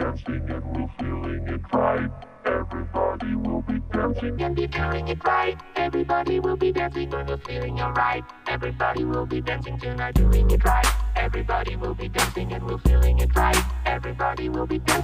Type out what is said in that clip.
dancing and we're feeling it right. Everybody will be dancing and be feeling it right. Everybody will be dancing and we're feeling alright. Everybody will be dancing tonight, doing it right. Everybody will be dancing and we're feeling it right. Everybody will be dancing